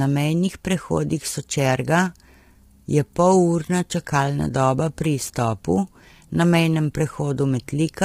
mejnih prehodih Sočerga je polurna čakalna doba pri izstopu, na mejnem prehodu Metlika